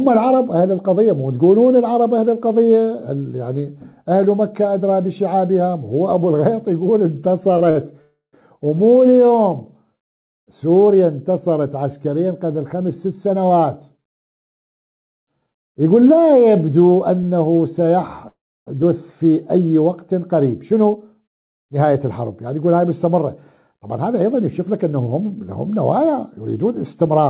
العرب أهل القضية مو تقولون العرب أهل القضية يعني أهل مكة أدرى بشعابها هو أبو الغيط يقول انتصرت ومو اليوم سوريا انتصرت عسكريا قبل خمس ست سنوات يقول لا يبدو أنه سيحدث في أي وقت قريب شنو نهاية الحرب يعني يقول هاي مستمرة طبعا هذا أيضا يشوف لك أنه هم لهم نوايا يريدون استمرار